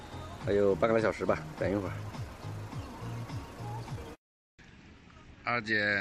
还有半个来小时吧，等一会儿。二姐